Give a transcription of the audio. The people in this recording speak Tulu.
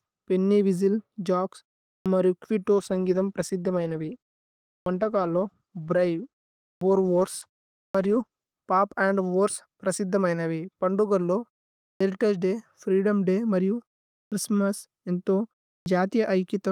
പേന്ന്യ് വ്ഹിസ്ത്ലേ, ജോച്ക്സ് മര്യു ക്വിതോ। സന്ഗീഥമ് പ്രസിധമയ്നവി വോന്ദകാലോ ഭ്രവേ വര് വര്സ്। മര്യു പോപ് അന്ദ് വര്സ് പ്രസിധമയ്നവി അന്ദുഗരലോ। ഹേരിതഗേ ദയ് ഫ്രീദോമ് ദയ് മര്യു ഛ്ഹ്രിസ്ത്മസ് ഏന്ഥോ। ജഥിയ ഐകിഥന